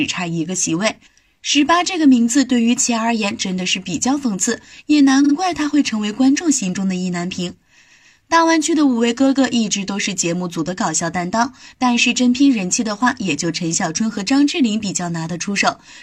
差一个席位，十八这个名字对于其而言真的是比较讽刺，也难怪他会成为观众心中的意难平。大湾区的五位哥哥一直都是节目组的搞笑担当，但是真拼人气的话，也就陈小春和张智霖比较拿得出手，